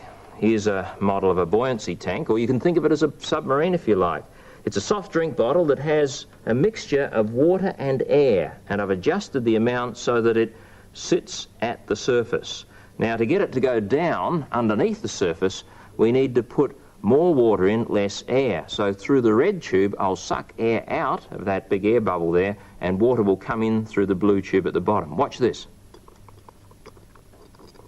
Here's a model of a buoyancy tank, or you can think of it as a submarine if you like. It's a soft drink bottle that has a mixture of water and air, and I've adjusted the amount so that it sits at the surface. Now, to get it to go down underneath the surface, we need to put more water in, less air. So through the red tube, I'll suck air out of that big air bubble there, and water will come in through the blue tube at the bottom. Watch this.